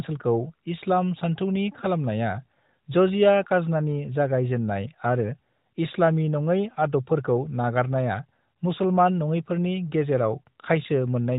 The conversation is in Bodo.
ओनसोलखौ इस्लाम सानथौनि खालामनाया जजिया काजनानि जागाय जेननाय आरो इस्लामी नङै आदबफोरखौ नागारनाया मुसलमान नंङैफोरनि गेजेराव खायसो मोननायनि